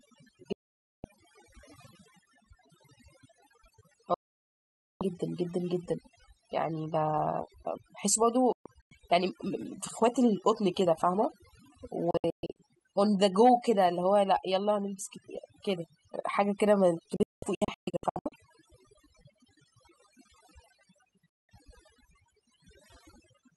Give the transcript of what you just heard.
جدا جدا جدا يعني ب- بحس برضو يعني م- م- في اخوات القطن كده فاهمه و on the go كده اللي هو لا يلا هنلبس كت- كده حاجه كده ما تلبس فوقيها حاجه فاهمه